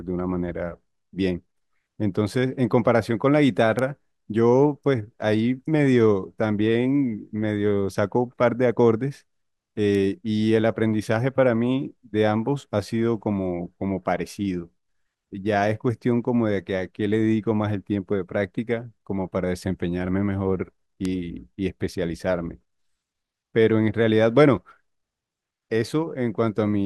de una manera bien. Entonces, en comparación con la guitarra, yo pues ahí medio, también medio saco un par de acordes eh, y el aprendizaje para mí de ambos ha sido como, como parecido. Ya es cuestión como de que a qué le dedico más el tiempo de práctica, como para desempeñarme mejor y, y especializarme. Pero en realidad, bueno. Eso en cuanto a mi